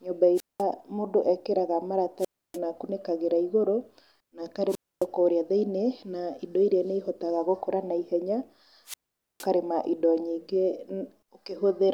nyũmba mũndũ ekĩraga maratathi kana akunĩkagĩra igũrũ na akarĩma kũrĩa thĩinĩ na indo iria nĩ ihotaga gũkũra na ihenya, ũkarĩma indo nyingĩ